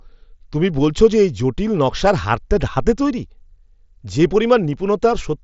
তুমি বলছ যে এই জটিল নকশার হারটা হাতে তৈরি? যে পরিমাণ নিপুণতা আর